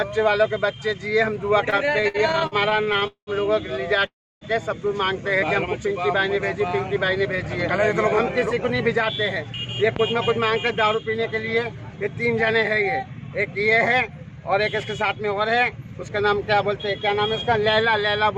बच्चे वालों के बच्चे जिए हम दुआ करते हैं हमारा नाम लोगों के लिए जाके सब दूर मांगते हैं कि हमको पिंकी बाई ने भेजी पिंकी बाई ने भेजिए तो हम किसी को नहीं भिजाते हैं ये कुछ ना कुछ मांगते दारू पीने के लिए ये तीन जने हैं ये एक ये है और एक इसके साथ में और है उसका नाम क्या बोलते हैं क्या नाम है उसका लैला लैला